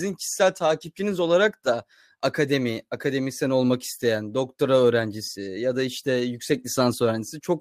kişisel takipçiniz olarak da akademi, akademisyen olmak isteyen, doktora öğrencisi ya da işte yüksek lisans öğrencisi çok